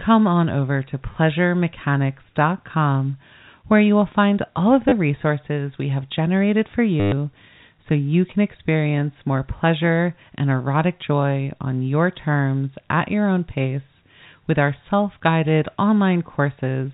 Come on over to pleasuremechanics.com where you will find all of the resources we have generated for you so you can experience more pleasure and erotic joy on your terms at your own pace. With our self guided online courses,